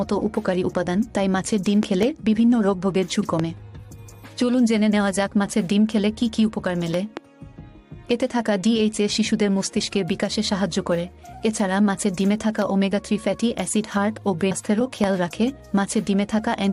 মতো উপকারী উপাদান তাই মাছের ডিম খেলে বিভিন্ন রোগভোগের ঝুঁকি কমে চলুন জেনে নেওয়া যাক মাছের ডিম খেলে কি কি উপকার মেলে এতে থাকা ডিএইচএ শিশুদের মস্তিষ্কের বিকাশে সাহায্য করে এছাড়া মাছের ডিমে থাকা omega three fatty acid heart ও ব্রেনের স্বাস্থ্যেরও খেয়াল রাখে মাছের ডিমে থাকা অ্যান্টি